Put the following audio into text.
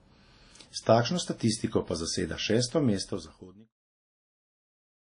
S takšno statistiko pa zaseda šesto mesto v zahodni konferenci.